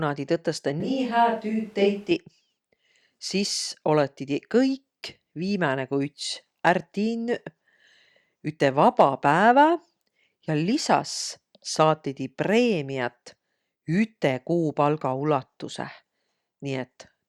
ti tõtõstõ nii hääd tüüd teitiq, sis olõti ti kõk, viimäne ku üts, ärq tiinnüq üte vaba päävä ja lisas saatiq ti preemiat üte kuupalga ulatusõh. Nii et